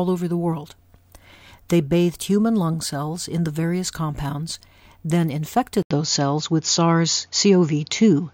over the world. They bathed human lung cells in the various compounds, then infected those cells with SARS CoV 2,